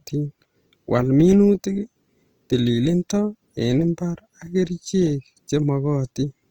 ,wal minutik , tililindo eng imbar ak kerichek che magotin